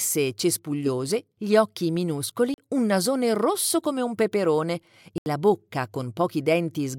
e cespugliose, gli occhi minuscoli, un nasone rosso come un peperone e la bocca con pochi denti